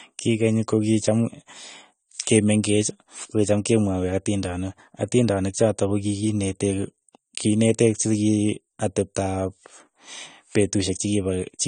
Ki keny ko ki cham kemeng'ech kokicham kemwoywech atindonok, atindonik chotok ko kikinetee kineteech sikik ateptop petushiek chikipa